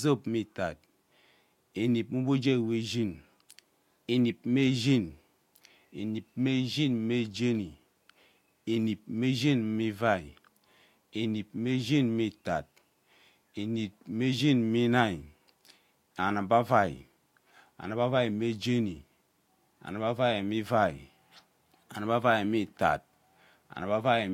zob mm itad enep me inuk jeni me shin enep me shin enep me shin me jeni enep me shin me avai, anep me shin me itad enep me shin me inihi anugva avai anugbha avai me jeni anugva me ivai anuk avai me itad anugvai